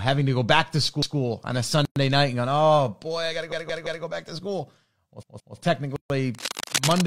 having to go back to school on a Sunday night and going, oh boy, I got to go back to school. Well, technically Mondays